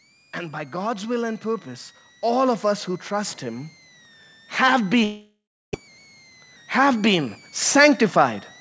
And by God's will and purpose, all of us who trust him have been have been sanctified